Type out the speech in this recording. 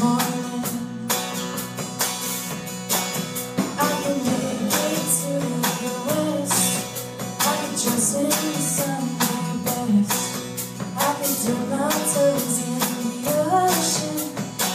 chasing someone best I can turn my